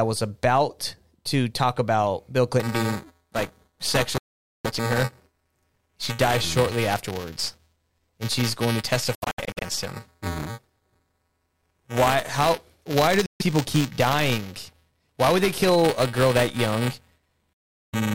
was about to talk about Bill Clinton being like sexually assaulting her? She dies mm-hmm. shortly afterwards, and she's going to testify against him. Mm-hmm. Why? How? Why do people keep dying? Why would they kill a girl that young? And